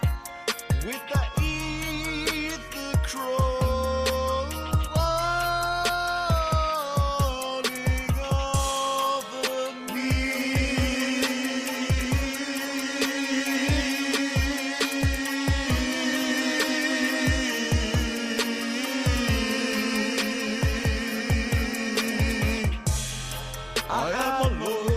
with